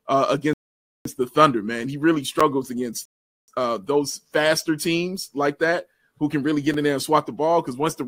uh, against the Thunder, man. He really struggles against uh, those faster teams like that who can really get in there and swat the ball because once the